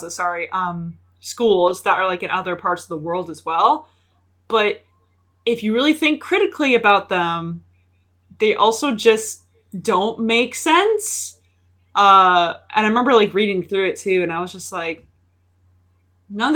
sorry. Um, schools that are like in other parts of the world as well. But if you really think critically about them, they also just don't make sense. Uh, and I remember like reading through it too, and I was just like, none of